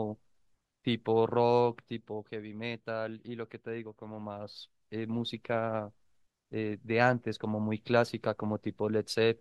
tipo rock, tipo heavy metal, y lo que te digo, como más eh, música eh, de antes, como muy clásica, como tipo Led